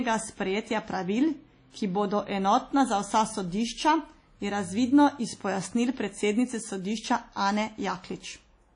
sprejetja pravil, ki bodo enotna za vsa sodišča, je razvidno iz pojasnil predsednice sodišča Ane Jaklič.